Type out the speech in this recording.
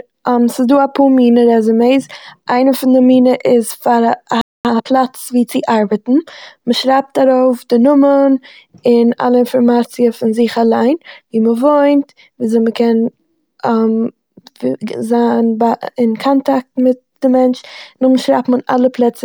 ס'דא אפאר מינע רעזעמעיס. איינע פון די מינע איז פאר א פלאץ וואו צו ארבעטן. מ'שרייבט ארויף די נאמען און אלע אינפערמאציע פון זיך אליין, וואו מ'וואוינט, וויזוי מ'קען ג- זיין ביי- אין קאנטעקט מיט די מענטש, נאכדעם שרייבט מען אלע פלעצער